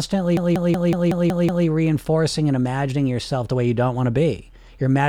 reinforcing and imagining yourself the way you don't want to be. You're imagining